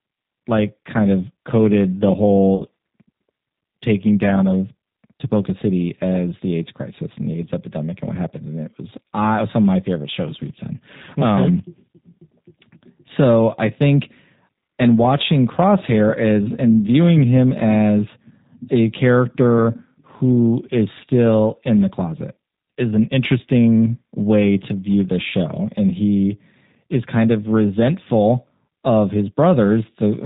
like kind of coded the whole taking down of Tipoca City as the AIDS crisis and the AIDS epidemic and what happened. And it was uh, some of my favorite shows we've done. Okay. Um, so I think, and watching Crosshair as and viewing him as a character who is still in the closet is an interesting way to view the show. And he is kind of resentful of his brothers, the